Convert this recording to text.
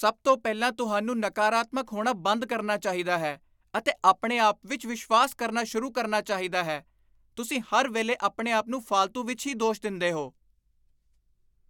ਸਭ ਤੋਂ ਪਹਿਲਾਂ ਤੁਹਾਨੂੰ ਨਕਾਰਾਤਮਕ ਹੋਣਾ ਬੰਦ ਕਰਨਾ ਚਾਹੀਦਾ ਹੈ ਅਤੇ ਆਪਣੇ ਆਪ ਵਿੱਚ ਵਿਸ਼ਵਾਸ ਕਰਨਾ ਸ਼ੁਰੂ ਕਰਨਾ ਚਾਹੀਦਾ ਹੈ। ਤੁਸੀਂ ਹਰ ਵੇਲੇ ਆਪਣੇ ਆਪ ਨੂੰ ਫਾਲਤੂ ਵਿੱਚ ਹੀ ਦੋਸ਼ ਦਿੰਦੇ ਹੋ।